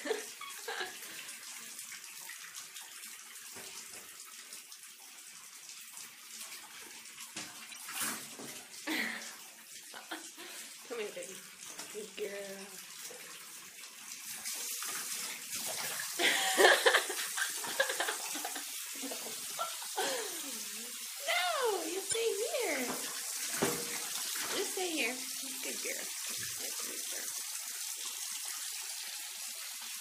Come here, baby. Good girl. no, you stay here. You stay here. Good girl. Good girl